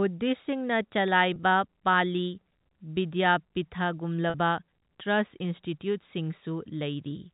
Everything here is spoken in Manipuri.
ꯕꯨꯗꯙꯤꯁꯠꯁꯤꯡꯅ ꯆꯂꯥꯏꯕ ꯄꯥꯂꯤ ꯕꯤꯗ꯭ꯌꯥꯄꯤꯊꯒꯨꯝꯂꯕ ꯇ꯭ꯔꯁꯠ ꯏꯟꯁꯇꯤꯇ꯭ꯌꯨꯠꯁꯤꯡꯁꯨ ꯂꯩꯔꯤ꯫